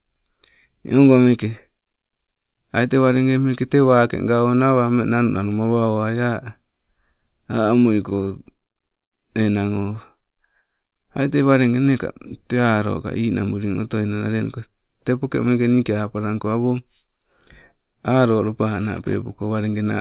ai te, walenge meke tee waake meng nannanuma awa uwuwai a', a' amuniko enang o, ai te walenge neka te alo ninabuli otoinala lenuko, poke meke nike apalalangko awoo aloo lopanaa pekopo. Walengena